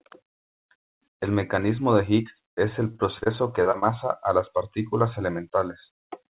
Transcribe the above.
El mecanismo de Higgs es el proceso que da masa a las partículas elementales.